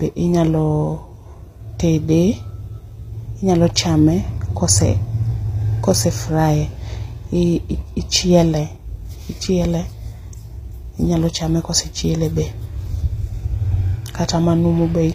be inyalo tede, inyalo chame kose [c s]fry e, ichiele inyalo chame kose chiele be kata manumu be